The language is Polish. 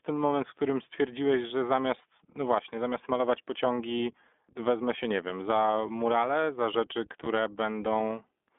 ten moment, w którym stwierdziłeś, że zamiast, no właśnie, zamiast malować pociągi, wezmę się, nie wiem, za murale, za rzeczy, które będą